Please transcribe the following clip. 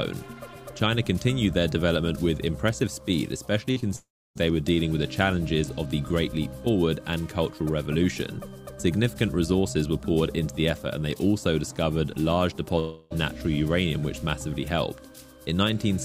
China continued their development with impressive speed, especially considering they were dealing with the challenges of the Great Leap Forward and Cultural Revolution. Significant resources were poured into the effort, and they also discovered large deposits natural uranium, which massively helped. In